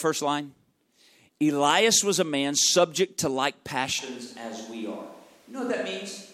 first line? Elias was a man subject to like passions as we are. You know what that means?